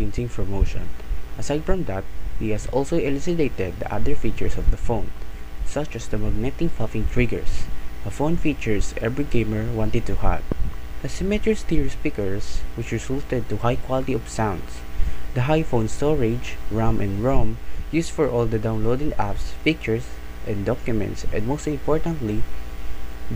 promotion. Aside from that, he has also elucidated the other features of the phone, such as the magnetic popping triggers, a phone features every gamer wanted to have, the symmetric stereo speakers, which resulted to high quality of sounds, the high phone storage, RAM and ROM, used for all the downloaded apps, pictures, and documents, and most importantly,